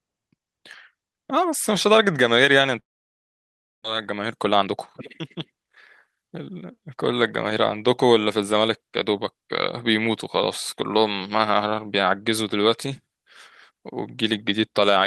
اه بس مش لدرجة جماهير يعني انت هو الجماهير كلها عندكم ال... كل الجماهير عندكم واللي في الزمالك يا دوبك آه، بيموتوا خلاص كلهم ما بيعجزوا دلوقتي والجيل الجديد طالع